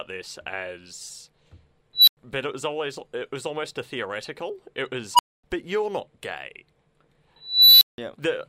this as. But it was always, it was almost a theoretical. It was, but you're not gay. Yeah. The,